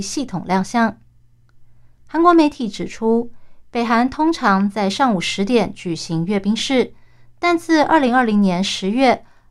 系统亮相。韩国媒体指出，北韩通常在上午十点举行阅兵式，但自二零二零年十月